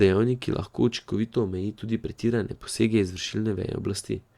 dejavnik, ki lahko učinkovito omeji tudi pretirane posege izvršilne veje oblasti.